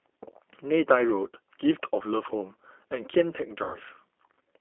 Neythai Road Gift of Love Home and Kian Teck Drive